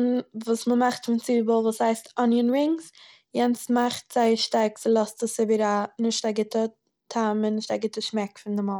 וואס מ'מאכט פון צוויבל וואס הייסט אניון רינגס יענס מאכט זייער שטארק ס'לאזט עס איבער א... נישט א גוטע טעם און נישט א גוטע שמעק פון די מויל.